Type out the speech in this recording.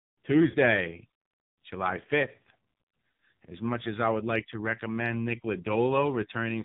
Tuesday, July 5th. As much as I would like to recommend Nick Lodolo returning